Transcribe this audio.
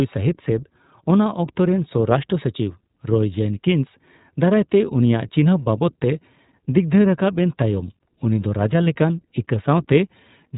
ᱥᱟᱹᱦᱤᱛ ᱥᱮᱫ ᱚᱱᱟ ᱚᱠᱛᱮᱨᱮᱱ ᱥᱚᱨᱟᱥᱴᱨᱚ ᱥᱚᱪᱤᱵᱽ ᱨᱚᱭ ᱡᱮᱱᱠᱤᱱᱥ ᱫᱟᱨᱟᱭ ᱛᱮ ᱩᱱᱤᱭᱟᱜ ᱪᱤᱱᱦᱟᱹᱯ ᱵᱟᱵᱚᱫᱽᱛᱮ ᱫᱤᱜᱫᱷᱟᱹ ᱨᱟᱠᱟᱵᱮᱱ ᱛᱟᱭᱚᱢ ᱩᱱᱤ ᱫᱚ ᱨᱟᱡᱟ ᱞᱮᱠᱟᱱ ᱤᱠᱟᱹ ᱥᱟᱣᱛᱮ